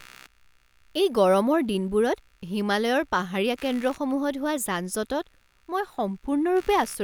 এই গৰমৰ দিনবোৰত হিমালয়ৰ পাহাৰীয়া কেন্দ্ৰসমূহত হোৱা যানজঁটত মই সম্পূৰ্ণৰূপে